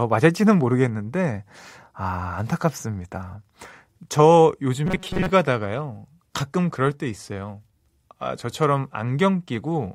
맞을지는 모르겠는데 아, 안타깝습니다. 저 요즘에 길 가다가요. 가끔 그럴 때 있어요. 아, 저처럼 안경 끼고